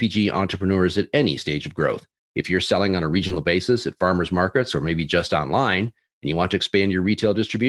CPG entrepreneurs at any stage of growth. If you're selling on a regional basis at farmers markets or maybe just online, and you want to expand your retail distribution,